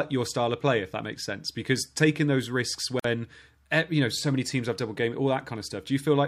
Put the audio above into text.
your style of play, if that makes sense? Because taking those risks when eh, you know so many teams have double game, all that kind of stuff. Do you feel like